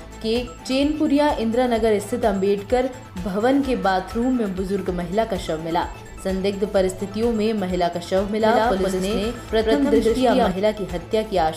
के चेनपुरिया इंदिरा नगर स्थित अम्बेडकर भवन के बाथरूम में बुजुर्ग महिला का शव मिला संदिग्ध परिस्थितियों में महिला का शव मिला पुलिस ने प्रथम दृष्टिया महिला की हत्या की